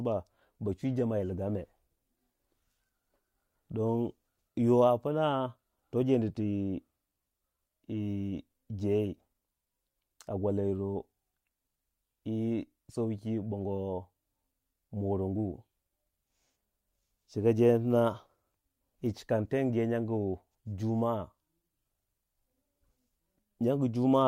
tibak ba chwi jama yi ligame ding yo a pna to jendi tu yi yi jei, a gwala yiro yi sauki a bongo morongu chika jendi tina yi cikan tengu you nyangu juma tengu you nyangu nyangu juma